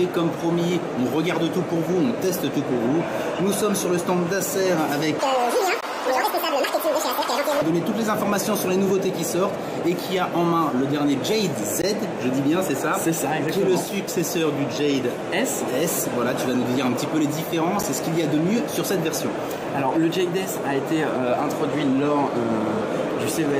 Comme promis, on regarde tout pour vous, on teste tout pour vous. Nous sommes sur le stand d'Acer avec euh, Julien le responsable marketing de chez Acer, qui a la gentillesse de nous donner toutes les informations sur les nouveautés qui sortent et qui a en main le dernier Jade Z, je dis bien, c'est ça C'est ça, exactement. Qui est le successeur du Jade S. S, voilà, tu vas nous dire un petit peu les différences et ce qu'il y a de mieux sur cette version. Alors, le Jade S a été euh, introduit lors euh, du CES